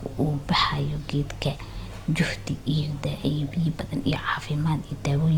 uu baxaya geedka jooxti iyo biyihi badan iyo caafimaad iyo daabuuyin